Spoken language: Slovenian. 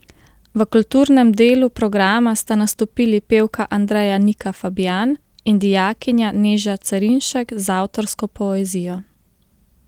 V kulturnem delu programa sta nastopili pevka Andreja Nika Fabijan in dijakinja Neža Cerinšek z avtorsko poezijo.